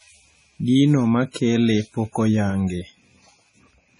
Gino makele pokoyangi.